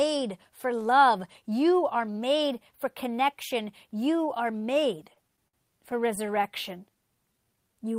made for love. You are made for connection. You are made for resurrection. You